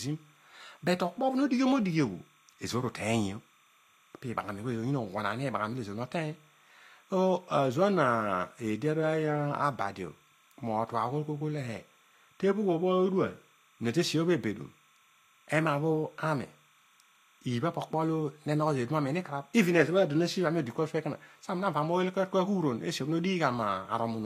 But okpo bho no ghiom odighi bho ezor uteiyio. opo onon iibagh ami lo ezor no teiy so aazuah zechi aroiy abadi o mo tua oghol teebhugh obho odual. tobedum iibha pokpo lo negho zeedi mo miin iilarabh even ezobho aadom ami odi kua suobho ekana saani na na moiy lo karu kaghuuron esilo nodighi gha ma rumunu